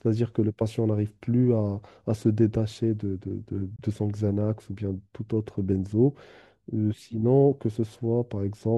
c'est-à-dire que le patient n'arrive plus à, à se détacher de, de, de, de son Xanax ou bien tout autre benzo. Euh, sinon, que ce soit par exemple